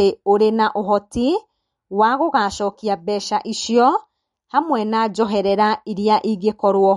ũrĩ na ũhoti, wa gũgacokia mbeca icio, hamwe na njoherera iria ingĩkorwo-ho.